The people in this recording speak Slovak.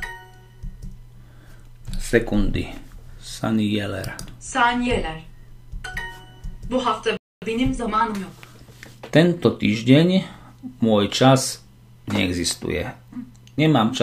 sekundy. Saniyeler. Saniyeler. Bu hafta benim zamanım yok. Tento týždeň môj čas neexistuje. Nemám